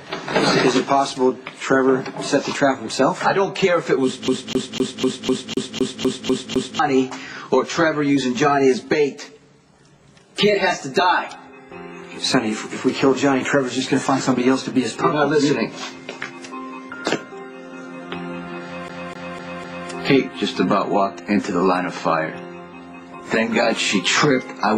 Is it possible Trevor set the trap himself? I don't care if it was Johnny or Trevor using Johnny as bait. Kid has to die. Sonny, if, if we kill Johnny, Trevor's just going to find somebody else to be his puppet. You're not listening. Kate just about walked into the line of fire. Thank God she tripped. I